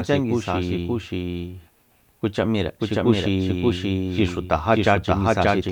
tse nguisa ja xukúxi kucha m'íre xukuxi xi- xi xuta jáchachi